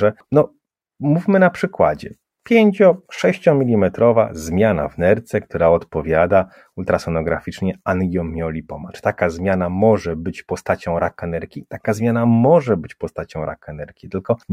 że no, mówmy na przykładzie. 5-6 mm zmiana w nerce, która odpowiada ultrasonograficznie angiomiolipoma. Czy taka zmiana może być postacią raka nerki? Taka zmiana może być postacią raka nerki, tylko